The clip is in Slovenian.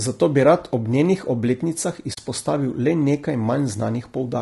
Zato bi rad ob njenih obletnicah izpostavil le nekaj manj znanih